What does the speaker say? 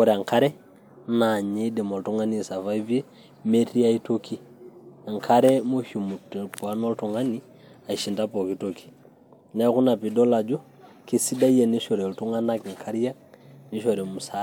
Ore enkare naanye idim oltung'ani aisavaive metii ai toki. Enkare mushimu te puan oltung'ani aishinda pooki toki. Neeku ina piidol ajo, kesidai tenishori iltung'anak inkariak, nishori musaada,